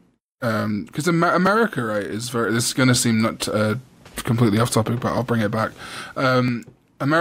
because um, America, right, is very. This is going to seem not uh, completely off topic, but I'll bring it back. Um,